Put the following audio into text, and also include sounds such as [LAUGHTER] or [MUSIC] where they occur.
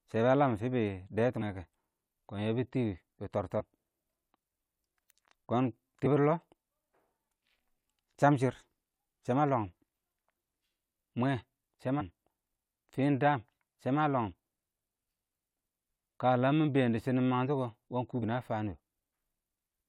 sɛ bə ləəm fɪ bɪ dɛtɪ mwɛ kɛ kɔɔn bɛ bɪ tɪɪ, wɪbɪ tɔɔr tɔrɔm kɔɔn tɪbɪr lɔ [NOISE] shəmshɪr shɛ ma lɔnghɪm, mwɛ sɛ mə lɔnghɪm, fɪn dəəm sɛ ma lɔnghɪm kə ləən mɪ bɛɛn dɪ shɪnɪn məngshɪ kɔ wəng kʊbɪnɪ ə fəən yɔ. [LAUGHS]